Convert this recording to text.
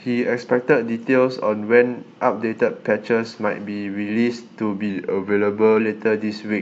he expected details on when updated patches might be released to be available later this week